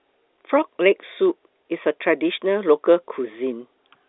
Frog Leg Soup IS A Traditional Local Cuisine